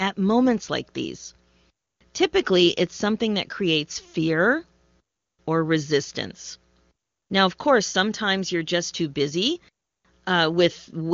at moments like these? Typically, it's something that creates fear or resistance. Now, of course, sometimes you're just too busy uh, with way